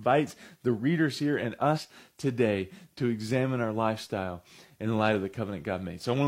invites the readers here and us today to examine our lifestyle in light of the covenant God made. So I